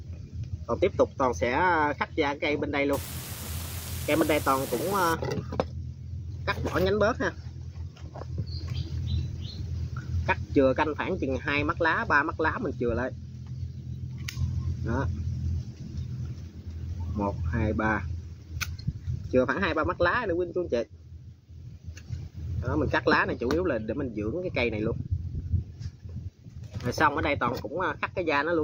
còn tiếp tục toàn sẽ à, cắt ra cây bên đây luôn cây bên đây toàn cũng à, cắt bỏ nhánh bớt ha cắt chừa canh khoảng chừng hai mắt lá ba mắt lá mình chừa lại đó một hai ba chừa khoảng hai ba mắt lá nữa quý chú anh chị đó mình cắt lá này chủ yếu là để mình dưỡng cái cây này luôn rồi xong ở đây toàn cũng à, cắt cái da nó luôn